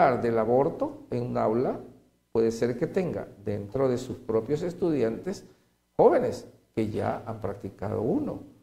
hablar del aborto en un aula, puede ser que tenga dentro de sus propios estudiantes jóvenes que ya han practicado uno.